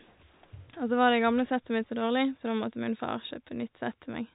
Og så var det gamle settet mitt så dårlig, så da måtte min far kjøpe nytt sett til meg.